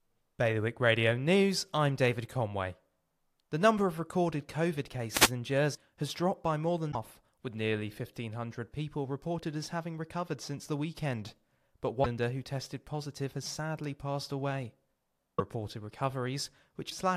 Bailiwick Radio News, I'm David Conway. The number of recorded COVID cases in Jersey has dropped by more than half, with nearly 1,500 people reported as having recovered since the weekend. But one islander who tested positive has sadly passed away. reported recoveries, which